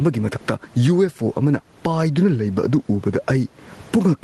ꯑꯃꯒꯤ ꯃꯊꯛꯇ U. F. O. ꯑꯃꯅ ꯄꯥꯏꯗꯨꯅ ꯂꯩꯕ ꯑꯗꯨ ꯎꯕꯗ ꯑꯩ